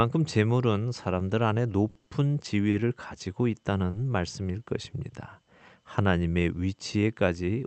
그만큼 재물은 사람들 안에 높은 지위를 가지고 있다는 말씀일 것입니다. 하나님의 위치에까지